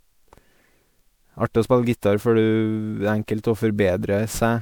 Artig å spille gitar for du enkelt å forbedre seg.